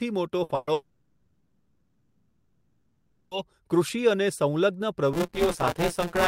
મોટો ફાળો કૃષિ અને સંલગ્ન પ્રવૃત્તિઓ સાથે સંકળાયેલા